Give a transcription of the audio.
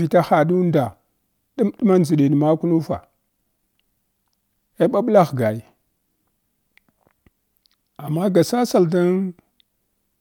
vita hadunda da damduma ndʒdin makunuʒa eh babla ghgai amma ba sasal dan